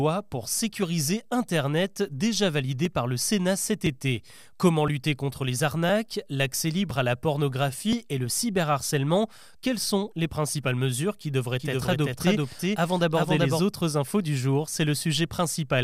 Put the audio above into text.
loi pour sécuriser Internet déjà validé par le Sénat cet été. Comment lutter contre les arnaques, l'accès libre à la pornographie et le cyberharcèlement Quelles sont les principales mesures qui devraient être adoptées Avant d'aborder les autres infos du jour, c'est le sujet principal